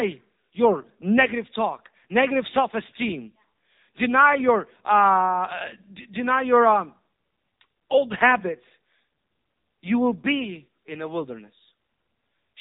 your negative talk, negative self-esteem, deny your uh, deny your um, old habits, you will be in the wilderness.